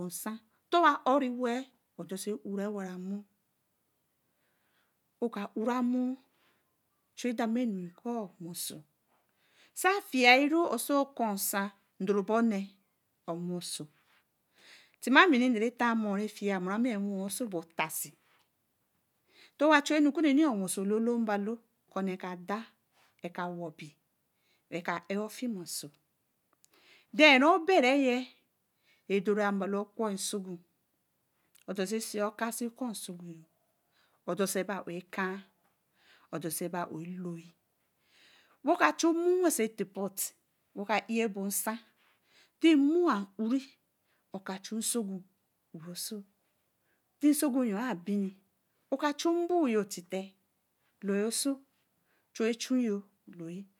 ntowa orre-we odose urū ewaramu-u woka-uramu chu dema nukuu wuso sa-firi oso con̄sa nlōrobone owaso. Teme ame redori etamo refir-muru be atasii nto-wa chu ɛnu-kenu woso lolo-mbolo wee reka daa we ka wobi we ka ɛra ofima-oso den re-obereye redoreē mbalo akroeye sugu odose sei oka se koo nsogu wey ka, dosebe a-oh ɛloo we car chu muu weso tibote we caa ɛiibo weka webo nsa termoo a uri we ka chuu sogu uri-so tesogu-yu abinee we ka chuu mbouyo tede we loyio-so chun ɛ̄chinyā loyi